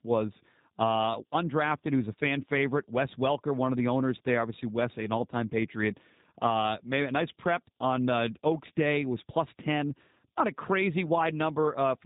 was. Uh, undrafted, who's a fan favorite, Wes Welker, one of the owners there. Obviously, Wes, an all-time Patriot. Uh, made a nice prep on uh, Oaks Day. Was plus ten. Not a crazy wide number uh, from